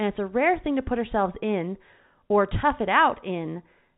and it's a rare thing to put ourselves in or tough it out in